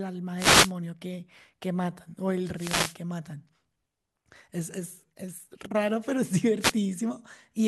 alma del demonio que, que matan o el rival que matan. Es, es, es raro, pero es divertidísimo. Y